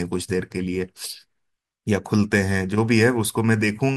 हैं कुछ देर के लिए या खुलते हैं जो भी है उसको मैं देखूंगा